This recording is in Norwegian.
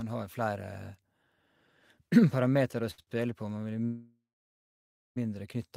man har flere parametere å spille på, man blir mindre knytta